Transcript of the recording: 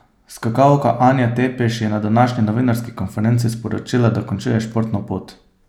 Skakalka Anja Tepeš je na današnji novinarski konferenci sporočila, da končuje športno pot.